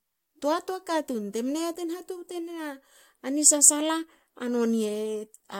toa- toa katun. te mne yatin hatubtu na ni sasala a noni e.